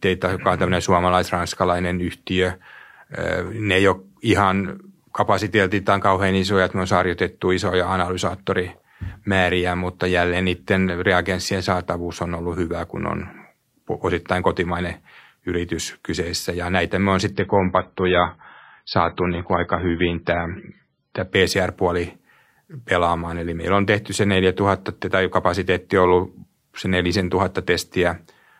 joka on tämmöinen suomalais-ranskalainen yhtiö. Ne ei ole ihan kapasiteetiltaan kauhean isoja, että me on sarjoitettu isoja analysaattorimääriä, mutta jälleen niiden reagenssien saatavuus on ollut hyvä, kun on osittain kotimainen yritys kyseessä. Ja näitä me on sitten kompattu ja saatu niin kuin aika hyvin tämä, tämä PCR-puoli pelaamaan. Eli meillä on tehty se 4000, tai kapasiteetti on ollut se 4000 testiä